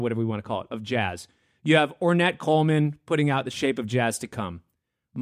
whatever we want to call it, of jazz. You have Ornette Coleman putting out The Shape of Jazz to Come.